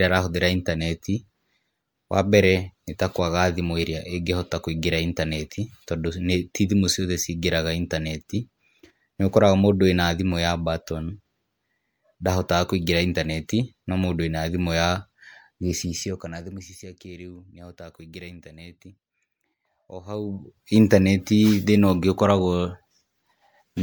arahũthera Intaneti, wa mbeere nĩ ta kũaga thimũ ĩrĩa ĩngĩhota kũingĩra Intaneti tondũ nĩ ti thimũ ciothe ciingĩraga Intaneti. Nĩ ũkoraga mũndũ wĩna thimũ ya button ndahotaga kũingĩra Intaneti no mũndũ wĩna thimũ ya gicicio kana thimũ ici cia kĩrĩu nĩahatoga kũingĩra Intaneti. O hau, Intaneti thĩna ũngĩ ũkoragwo